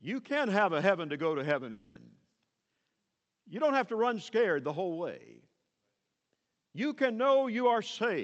You can have a heaven to go to heaven You don't have to run scared the whole way. You can know you are saved.